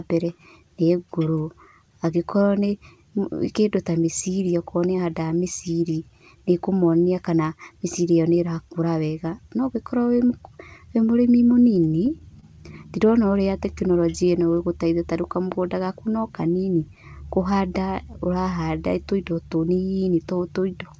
mbere, nĩ ngũrũ? Angĩkorwo na kĩndũ ta mĩciri okorwo nĩ ahandaga mĩciri nĩ kũmwonia kana mĩciri ĩyo nĩ ĩrakũra wega. No ũngĩkorwo ũrĩ mũrĩmi mũnini, ndirona ũrĩa tekinoronjĩ ĩno ĩngĩgũteithia tarĩ kamũgũnda gaku no kanini kũhanda ũrahanda tũindo tunini, o tũindo